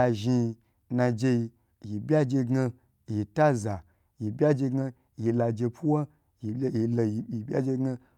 zhi nnajei yi byaje gna yita za yi bya je gna yilaje piwa yeloyilo bye je gna